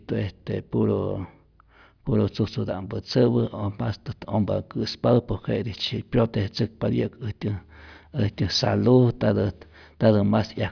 estee puro puro tzujtzuta'mpä tzäpä äj mastät ompa kä'spatät por que je'tij tzyi protejetzäjkapya äjtya äjtya salud, ntatät ntatä mas 'yak